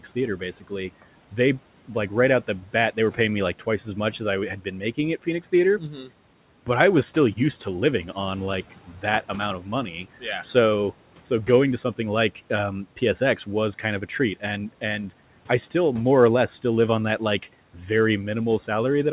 Theater basically, they like right out the bat they were paying me like twice as much as I had been making at Phoenix Theater. Mm-hmm but I was still used to living on like that amount of money. Yeah. So so going to something like um, PSX was kind of a treat, and and I still more or less still live on that like very minimal salary that